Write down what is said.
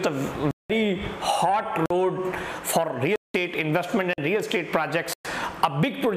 the very hot road for real estate investment and real estate projects. A big